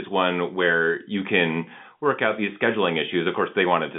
one where you can work out these scheduling issues? Of course, they wanted to